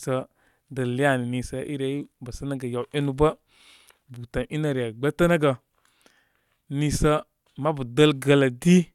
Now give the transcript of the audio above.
nasə dəl le ani. Niisə i rey bəsəgə. yaw enu bə butəm inə re gbətənəgə, niisə mabu dəl gəələ di